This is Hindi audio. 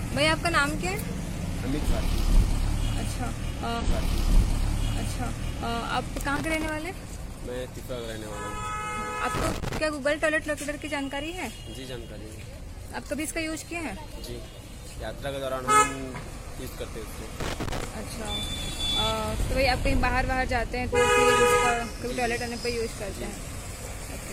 भाई आपका नाम क्या है अमित भारती अच्छा आप कहाँ के रहने वाले मैं तिपरा का रहने वाला हूँ आपको क्या गूगल टॉयलेट लोकेटर की जानकारी है जी जानकारी है आप कभी इसका यूज किया है जी यात्रा के दौरान हम यूज करते हैं उसको अच्छा आ, तो भाई आप कहीं बाहर बाहर जाते हैं तो फिर उसका कभी टॉयलेट आने पर यूज़ करते हैं ओके